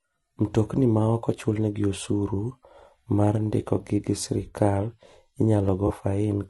Mtokni ma ok ochulnegi osuri mar ndikogi gi sirkal inyal go fain